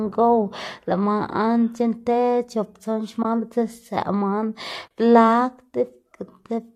ngow lëꞌ man antsc̲h̲e nter chop tson xman bitser stsëꞌ man blag tibga